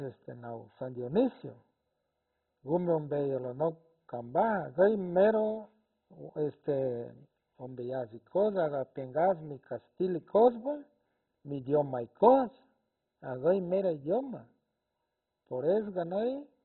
este nauw san dionisio gume ombello la nuck vambaj aguy mero u este umbeyuts ikoots agam piengas mi casrilikoots pue mi idioma ikoots aguy mero idioma por eso ganuy